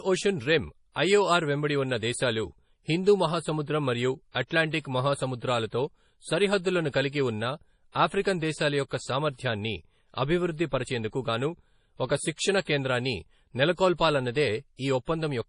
ocean Rim IOR వెంబడి ఉన్న దేశాలు, హిందూ మహాసముద్రం మరియు అట్లాంటిక్ మహాసముద్రాలతో సరిహద్దులను కలిగి ఉన్న ఆఫ్రికన్ దేశాల యొక్క సామర్ధ్యాన్ని అభివృద్ధి పరచేందుకు గాను ఒక శిక్షణ కేంద్రాన్ని నెలకొల్పాన్నదే ఈ ఒప్పందం యొక్క